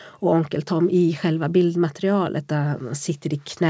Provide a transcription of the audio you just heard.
och onkel Tom i själva bildmaterialet där han sitter i